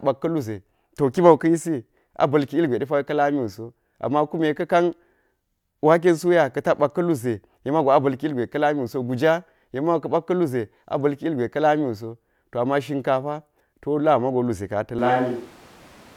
ɓak ka̱ luze to kimawu ka̱ yisi a balki ilgwe ka̱ lamiwuso a kume ka̱ kan wake suya yek ka̱ ta tak bak ka̱lu ze yekmajo a balki ilgwe ka̱ lamiwu so guja yek mawu ka̱ bak ka̱lu ze a ba̱lki ilgwe ka̱ lami wu so. to ama shinkafa to damago lu ze ka̱n ata̱ lami